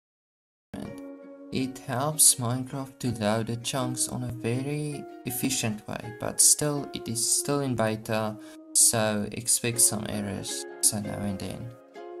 Chunk Management. It helps Minecraft to load the chunks on a very efficient way, but still it is still in beta so expect some errors so now and then.